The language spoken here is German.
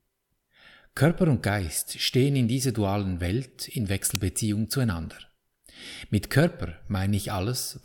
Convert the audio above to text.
Körper und Geist stehen in dieser dualen Welt in Wechselbeziehung zueinander. Mit Körper meine ich alles,